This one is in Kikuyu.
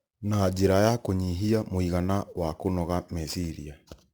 na njĩra ya kũnyihia mũigana wa kũnoga meciria.